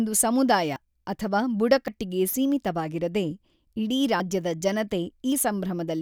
ಒಂದು ಸಮುದಾಯ ಅಥವಾ ಬುಡಕಟ್ಟಿಗೆ ಸೀಮಿತವಾಗಿರದೇ, ಇಡೀ ರಾಜ್ಯದ ಜನತೆ ಸಂಭ್ರಮದಲ್ಲಿ